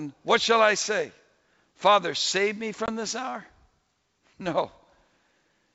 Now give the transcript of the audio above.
and what shall I say? Father, save me from this hour? No.